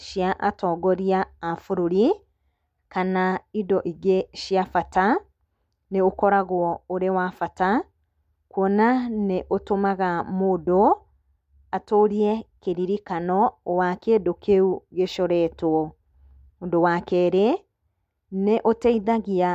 cia atongoria a bũrũri, kana indo ingĩ cia bata nĩũkoragwo ũrĩ wa bata. Kuona nĩũtũmaga mũndũ atũrie kĩrĩrikano wa kĩndũ kĩu gĩcoretwo. Ũndũ wa kerĩ, nĩũteithagia